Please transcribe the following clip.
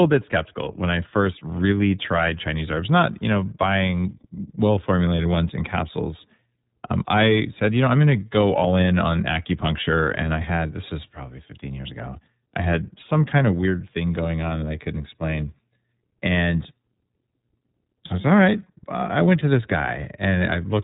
bit skeptical when I first really tried Chinese herbs, not, you know, buying well formulated ones in capsules. Um, I said, you know, I'm going to go all in on acupuncture. And I had, this is probably 15 years ago. I had some kind of weird thing going on that I couldn't explain. And so I said, all right. Uh, I went to this guy and I looked